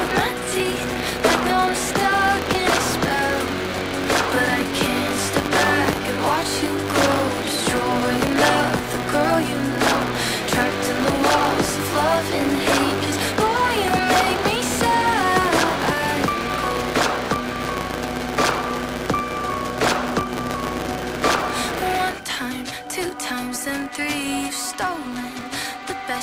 and three. You've stolen the